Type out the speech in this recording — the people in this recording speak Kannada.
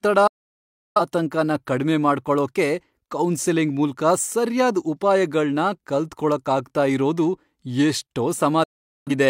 ಒತ್ತಡ ಆತಂಕನ ಕಡ್ಮೆ ಮಾಡ್ಕೊಳೋಕೆ ಕೌನ್ಸೆಲಿಂಗ್ ಮೂಲ್ಕ ಸರ್ಯಾದ್ ಉಪಾಯಗಳ್ನ ಕಲ್ತ್ಕೊಳಕ್ಕಾಗ್ತಾ ಇರೋದು ಎಷ್ಟೋ ಸಮಾಧಾನ ಆಗಿದೆ.